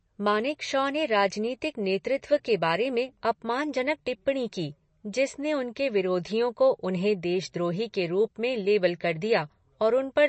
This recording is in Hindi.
मानेकशॉ ने राजनीतिक नेतृत्व के बारे में अपमानजनक टिप्पणी की, जिसने उनके विरोधियों को उन्हें देशद्रोही के रूप में लेबल कर दिया, और उन पर